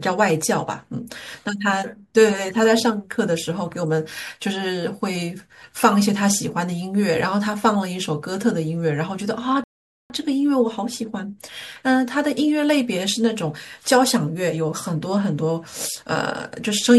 叫外教吧，嗯，那他对对他在上课的时候给我们就是会放一些他喜欢的音乐，然后他放了一首哥特的音乐，然后觉得啊这个音乐我好喜欢，嗯，它的音乐类别是那种交响乐，有很多很多，呃，就是声